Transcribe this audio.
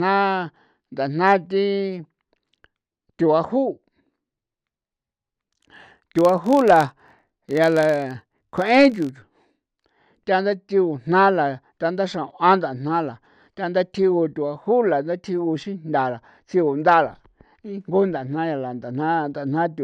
ndajna thi thuaju thuaju la yaa la kjuen thiu tha nda thiu jna la ta ntha xrauana ndajna tanda xrauana la tanda thuaju la ku xijntha tsiunda la thin ngu ndajna ya la ndajna ndajna thu